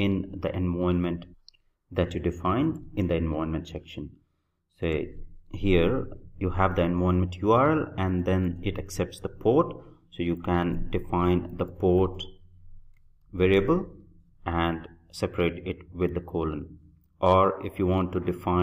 in the environment that you define in the environment section say here you have the environment URL and then it accepts the port so you can define the port variable and separate it with the colon or if you want to define